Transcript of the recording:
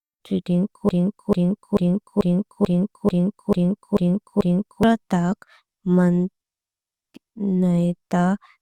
इन स्वतंत्रताक। मान्यता